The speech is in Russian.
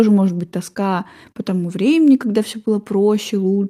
может быть тоска по тому времени, когда все было проще, лучше,